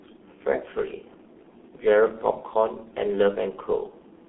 Factorie Garrett Popcorn and Love and Co